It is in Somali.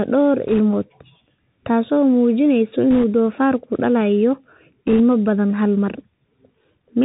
dor ilmod, taaso mujinaysoh inu donfarka dalayo ilma badan hal mar